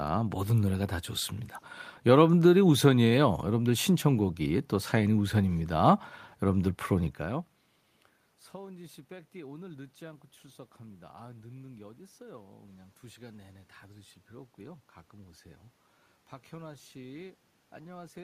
모든 노래가 다 좋습니다. 여러분들이 우선이에요. 여러분들 신청곡이 또 사연이 우선입니다. 여러분들 프로니까요. 서은지 씨 백디 오늘 늦지 않고 출석합니다. 아 늦는 게 어딨어요. 그냥 2시간 내내 다드실 필요 없고요. 가끔 오세요. 박현아 씨 안녕하세요.